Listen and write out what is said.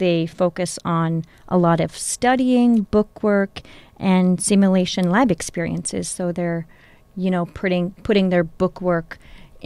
they focus on a lot of studying, book work, and simulation lab experiences. So they're, you know, putting putting their book work